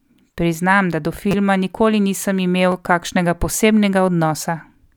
Priznam, da do filma nikoli nisem imel kakšnega posebnega odnosa.